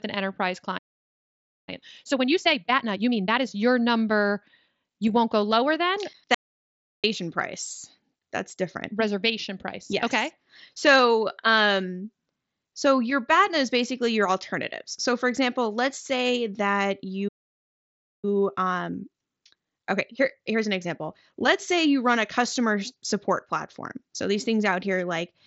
an enterprise client. So when you say BATNA, you mean that is your number. You won't go lower then? reservation price. That's different. Reservation price. Yes. Okay. So, um, so your BATNA is basically your alternatives. So, for example, let's say that you um, okay here here's an example let's say you run a customer support platform so these things out here like